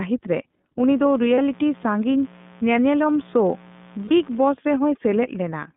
ᱥᱟᱹᱦᱤᱛ ᱨᱮ ᱩᱱᱤ ᱫᱚ ᱨᱤᱭᱟᱞᱤᱴᱤ ᱥᱟᱺᱜᱤᱧ ᱧᱮᱱᱮᱞᱚᱢ ᱥᱳ ᱵᱤᱜᱽ ᱵᱚᱥ ᱨᱮᱦᱚᱸᱭ ᱥᱮᱞᱮᱫ ᱞᱮᱱᱟ ᱾